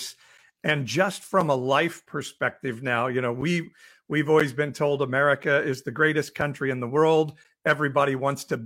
and just from a life perspective. Now, you know, we we've always been told America is the greatest country in the world. Everybody wants to